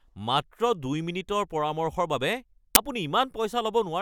মাত্ৰ ২ মিনিটৰ পৰামৰ্শৰ বাবে আপুনি ইমান পইচা ল'ব